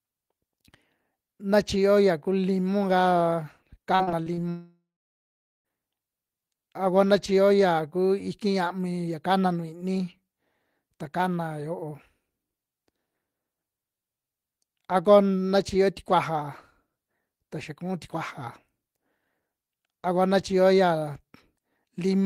na chiyo ya kuu limun kaa kana limun, a ko na chiyo ya kuu iki yiami ya kana nuju iini ta kanaa yoo, a ko na chiyo tikuaja ta xia kuun tikuaja, a ko na chiyo ya lima